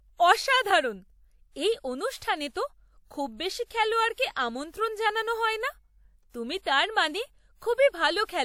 অসাধারণ! এই অনুষ্ঠানে তো খুব বেশি খেলোয়াড়কে আমন্ত্রণ জানানো হয় না। তুমি তার মানে খুবই ভালো